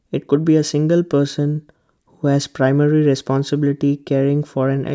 IT could be A single person who has primary responsibility caring for an